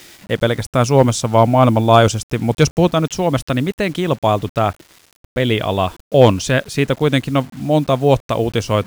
ei pelkästään Suomessa, vaan maailmanlaajuisesti. Mutta jos puhutaan nyt Suomesta, niin miten kilpailtu tämä peliala on. Se, siitä kuitenkin on monta vuotta uutisoitu,